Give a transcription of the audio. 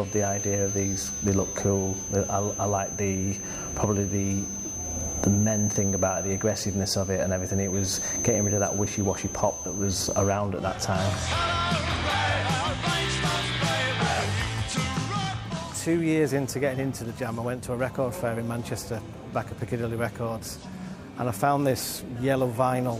love the idea of these. They look cool. I, I like the probably the the men thing about it, the aggressiveness of it and everything. It was getting rid of that wishy-washy pop that was around at that time. Two years into getting into the jam, I went to a record fair in Manchester, back at Piccadilly Records, and I found this yellow vinyl